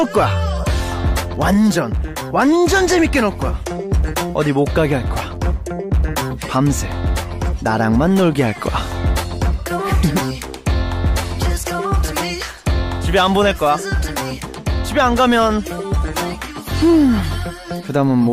거야. 완전, 완전 재밌게 놀 거야. 어디 못 가게 할 거야. 밤새 나랑만 놀게 할 거야. 집에 안 보낼 거야. 집에 안 가면 그 음, 다음은